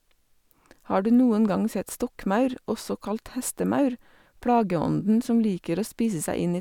Har du noen gang sett stokkmaur, også kalt hestemaur, plageånden som liker å spise seg inn